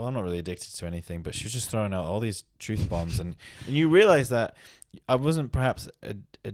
well, I'm not really addicted to anything, but she was just throwing out all these truth bombs, and, and you realize that I wasn't perhaps ad-